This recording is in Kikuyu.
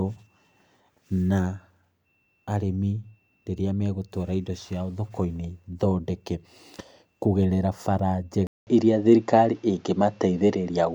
na arĩmi rĩrĩa megũtwara indo ciao thoko-inĩ thondeke, kũgerera bara njega irĩa thirikari ĩngĩmateithĩrĩria